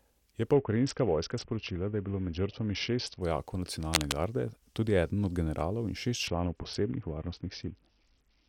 Je pa ukrajinska vojska sporočila, da je bilo med žrtvami šest vojakov Nacionalne garde, tudi eden od generalov, in šest članov posebnih varnostnih sil.